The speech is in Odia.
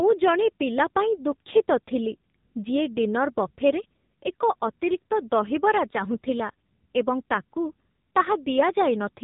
ମୁଁ ଜଣେ ପିଲା ପାଇଁ ଦୁଃଖିତ ଥିଲି ଯିଏ ଡିନର୍ ବଫେରେ ଏକ ଅତିରିକ୍ତ ଦହିବରା ଚାହୁଁଥିଲା ଏବଂ ତାକୁ ତାହା ଦିଆଯାଇ